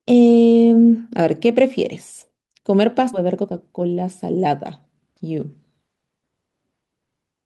Em, a ver, ¿qué prefieres? ¿Comer pasta beber Coca-Cola salada? You.